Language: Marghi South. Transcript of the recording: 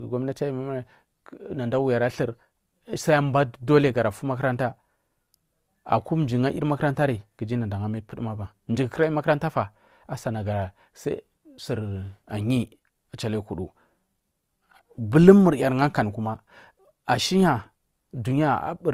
gwamfi aiyi munagu mal nada awi arathur sal ara ba dli garafulthur apa makurata mji gu amulaya makuranta nada jan amai pudum aban ama mjigu kura huda miliya makuranta fa jan suri aiyi bulumur uwu akani kuma dunya